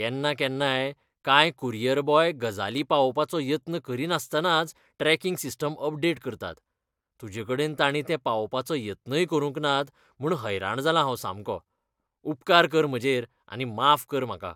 केन्नाकेन्नाय, कांय courier boy गजाली पावोवपाचो यत्न करिनासतनाच ट्रॅकिंग सिस्टम अपडेट करतात. तुजेकडेन ताणींतें पावोवपाचो यत्नय करूंक नात म्हूण हैराण जालां हांव सामको. उपकार कर म्हजेर आनी माफ कर म्हाका,